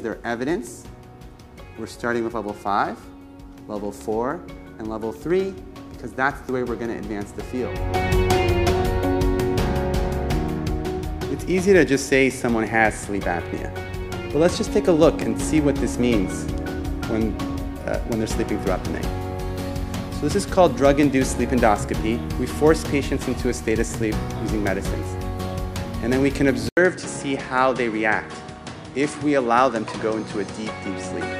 there evidence? We're starting with level five, level four, and level three, because that's the way we're gonna advance the field. It's easy to just say someone has sleep apnea, but let's just take a look and see what this means when, uh, when they're sleeping throughout the night. So this is called drug-induced sleep endoscopy. We force patients into a state of sleep using medicines. And then we can observe to see how they react if we allow them to go into a deep, deep sleep.